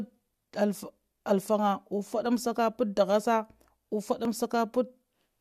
alfangga, uffaddamsaka patt tahassa, uffaddamsaka patt